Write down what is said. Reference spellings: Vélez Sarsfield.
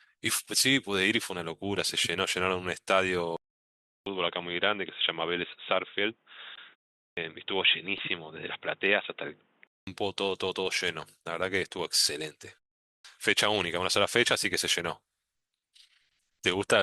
Y fu- sí, pude ir y fue una locura. Se llenó, llenaron un estadio fútbol acá muy grande que se llama Vélez Sarsfield. eh, y estuvo llenísimo, desde las plateas hasta el campo, todo, todo, todo lleno. La verdad que estuvo excelente. Fecha única, una sola fecha, así que se llenó. ¿Te gusta